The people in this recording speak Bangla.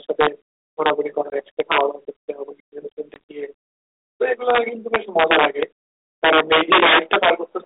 একসাথে ঘোরাঘুরি করা একসাথে খাওয়া দাওয়া করতে হবে রেস্টুরেন্টে গিয়ে তো এগুলো কিন্তু বেশ মজা লাগে কারণ এই যে লাইফটা পার করতেছো